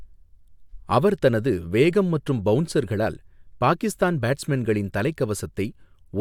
அவர் தனது வேகம் மற்றும் பவுன்சர்களால் பாகிஸ்தான் பேட்ஸ்மேன்களின் தலைக்கவசத்தை